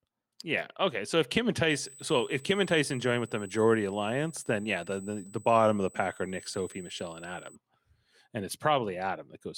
Yeah. Okay. So if Kim and Tyson, so if Kim and Tyson join with the majority alliance, then yeah, the the, the bottom of the pack are Nick, Sophie, Michelle, and Adam, and it's probably Adam that goes